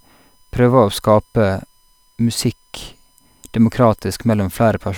prøver å skape musikk demokratisk mellom flere